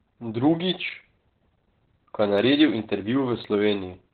Drugič, ko je naredil intervju v Sloveniji.